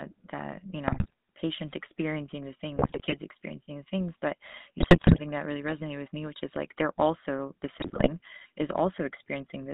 that you know patient experiencing the things, the kids experiencing the things. But you said something that really resonated with me, which is like they're also the sibling is also experiencing